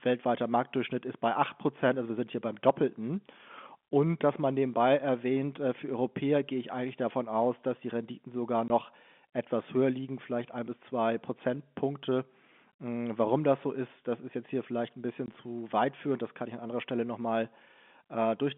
weltweiter Marktdurchschnitt ist bei 8 Prozent, also wir sind hier beim Doppelten. Und dass man nebenbei erwähnt, äh, für Europäer gehe ich eigentlich davon aus, dass die Renditen sogar noch etwas höher liegen, vielleicht ein bis zwei Prozentpunkte. Mm, warum das so ist, das ist jetzt hier vielleicht ein bisschen zu weit führend. Das kann ich an anderer Stelle nochmal äh,